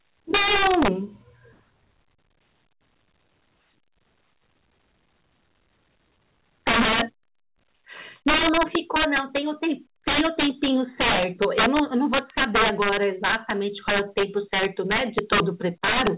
Não, Aham. não, não ficou, não. Tem o, tem, tem o tempinho certo. Eu não, eu não vou te saber agora exatamente qual é o tempo certo, né, de todo o preparo,